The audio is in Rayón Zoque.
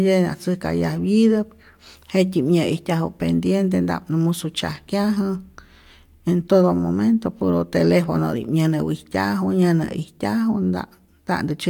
ntyañatzäjkayaj wyitap, jet'tyi'p nyä'ijtyaju pendiente, nta'p nä musu tzyajkyajä, en todo momento puro telefonoti'p nyänäwijtyaju, nyänä'ijtyaju, nta'p nta'ntä